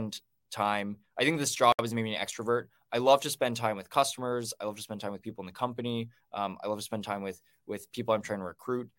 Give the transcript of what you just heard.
time. I think this job has made me an extrovert. I love to spend time with customers. I love to spend time with people in the company. Um, I love to spend time with with people I'm trying to recruit.